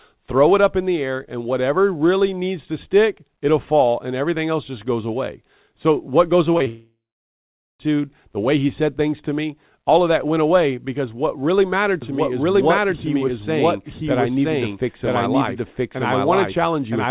Throw it up in the air, and whatever really needs to stick, it'll fall, and everything else just goes away. So, what goes away? attitude, the way he said things to me, all of that went away because what really mattered to me is what he was saying that I needed to fix in my life. And I want to challenge you with that. If